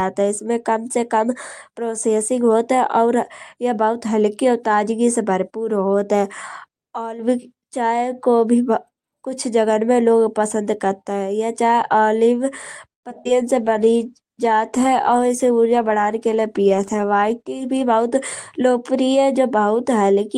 जात है। इसमें कम से कम प्रोसेसिंग होत है। और यह बहुत हल्की और ताजगी से भरपूर होत है। और ऑलिव चाय को भी कुछ जगहन में लोग पसंद करत है। यह चाय ऑलिव पत्तियां से बनि जात है। और इसे ऊर्जा बढाने के लाये पियांत है। व्हाइट टी भी बहुत लोकप्रिय जो बहुत हल्की